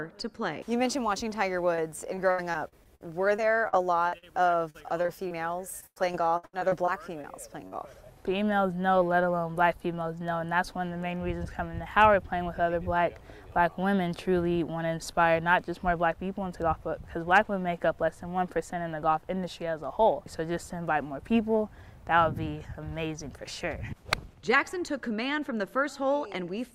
to play. You mentioned watching Tiger Woods and growing up. Were there a lot of other females playing golf and other black females playing golf? females know, let alone black females know. And that's one of the main reasons coming to Howard, playing with other black black women, truly want to inspire not just more black people into golf, but because black women make up less than 1% in the golf industry as a whole. So just to invite more people, that would be amazing for sure. Jackson took command from the first hole and we